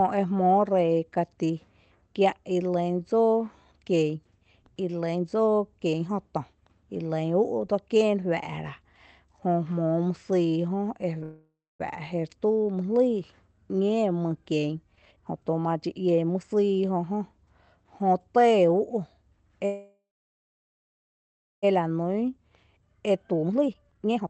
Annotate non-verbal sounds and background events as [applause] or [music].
e jmoó ree katí kiä' i re lɇn dsóó kién jö tÖ, i re lýn ú? dsókién rejuá' ra, jö jmóo mý syy je juⱥ' retúu mý jlii 'ñée mý kien, [noise] jötu marɨ dxi ien mý sýý jö, jö tɇɇ ú' ela nún e tuu mý jlýy ´ñeé [noise] jö